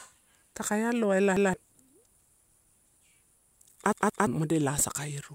takae aloa elai atela modelasa kai irua.